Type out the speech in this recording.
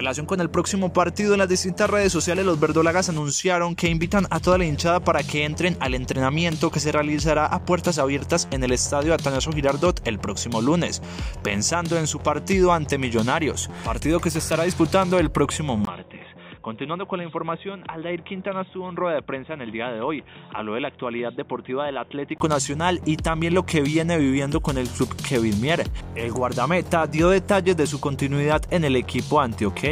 relación con el próximo partido, en las distintas redes sociales los verdolagas anunciaron que invitan a toda la hinchada para que entren al entrenamiento que se realizará a puertas abiertas en el estadio Atanasio Girardot el próximo lunes, pensando en su partido ante Millonarios, partido que se estará disputando el próximo martes. Continuando con la información, Aldair Quintana estuvo en rueda de prensa en el día de hoy, habló de la actualidad deportiva del Atlético Nacional y también lo que viene viviendo con el club Kevin Mier. El guardameta dio detalles de su continuidad en el equipo antioqueño